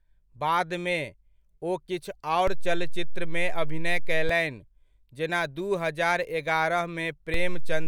बादमे, ओ किछु आओर चलचित्रमे अभिनय कयलनि, जेना, दू हजार एगारहमे 'प्रेम